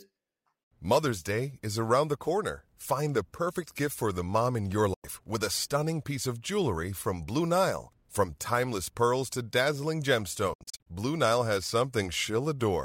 Mother's Day is around the corner. Find the perfect gift for the mom in your life with a stunning piece of jewelry from Blue Nile. From timeless pearls to dazzling gemstones, Blue Nile has something she'll adore.